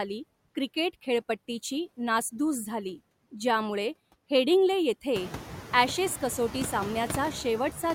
साली क्रिकेट खेळपट्टीची नासधूस झाली, ज्यामुळे हेडिंग्ले येथे ॲशेस कसोटी सामन्याचा शेवटचा